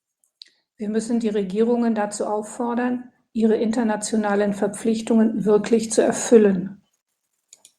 Wir müssen die Regierungen dazu auffordern, ihre internationalen Verpflichtungen wirklich zu erfüllen.